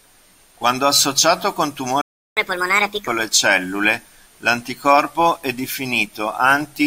Quando associato con tumore polmonare a piccole cellule, l'anticorpo è definito "anti-Hu".